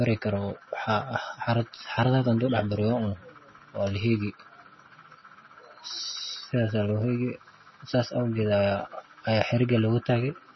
xaradada haduu dax baryo waa lahegii, sas awgedaa ayaa xirigaa logu tagee,